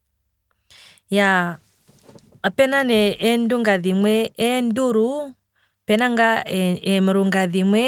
yaaa, opena nee endunga dhimwe eendulu, opena em'lunga dhimwe